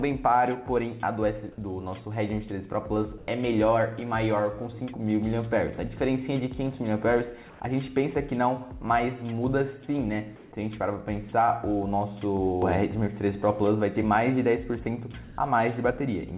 bem páreo, porém a do, S, do nosso Redmi 13 Pro Plus é melhor e maior com 5.000 mAh. A diferencinha de 500 mAh a gente pensa que não, mas muda sim, né? se a gente parar pra pensar, o nosso Redmi 13 Pro Plus vai ter mais de 10% a mais de bateria.